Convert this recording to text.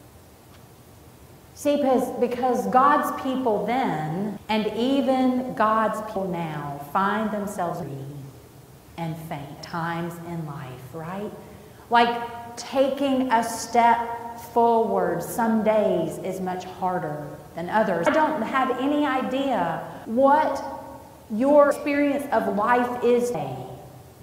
See, because, because God's people then, and even God's people now, find themselves and faint times in life, right? Like taking a step forward some days is much harder than others. don't have any idea what your experience of life is